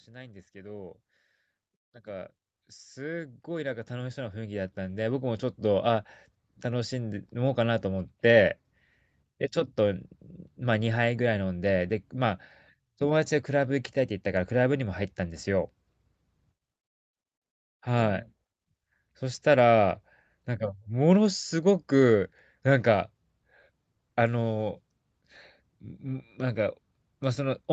しないんですけど、なんか、すっごいなんか楽しそうな雰囲気だったんで、僕もちょっと、あ、楽しんで飲もうかなと思って、で、ちょっと、まあ2杯ぐらい飲んで、で、まあ、友達がクラブ行きたいって言ったから、クラブにも入ったんですよ。はい。そしたら、なんか、ものすごく、なんか、あの、んなんか、まあその